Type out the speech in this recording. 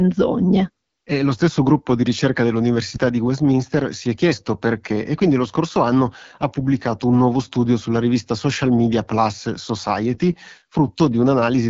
menzogne. E lo stesso gruppo di ricerca dell'Università di Westminster si è chiesto perché e quindi lo scorso anno ha pubblicato un nuovo studio sulla rivista Social Media Plus Society, frutto di un'analisi